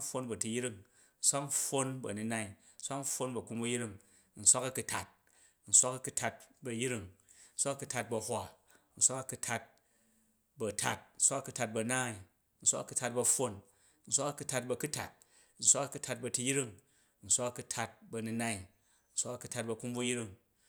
npffon bu̱ a̱tuyring, nswak npffon bu̱ a̱nunai nswak npffon bu̱ a̱nunai nswak npffon bu̱ a̱kanbvuyring, nsurak a̱kutat, nswak a̱kntat bu̱ ayring nswak a̱kutat bu̱ a̱hwa, nswak a̱kutat bu̱ a̱tat nswak a̱kutat bʉ anaai nswak a̱kntat bu a̱pffon nswak a̱kutat bu̱ akutat, nswak a̱kwtat bu̱ a̱tuyring nswak a̱kutat bu̱ a̱nunai nswak akutat bu̱ a̱kunbvayring